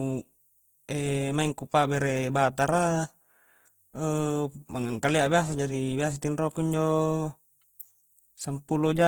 maing ku pabere batara mangngang kalia a biasa jari biasa tinroku injo sampulo